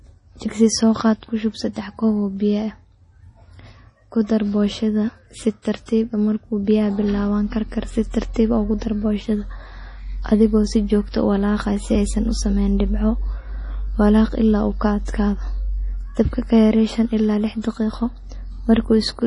Digsi soo qad kushub sedex kob oo biya ah ,kudar boshada si tartib ah markay biyaha bilaban in ay karkaran, si tartib ah ogu dar boshada adigo si jogta eh uwalaqayo si ay san usameynin dhibco, walaq ila uu ka adkado, dhabka kayaree shan ila lix daaqiqo, marku isku